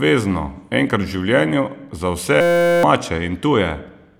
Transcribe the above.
Obvezno, enkrat v življenju, za vse, domače in tuje!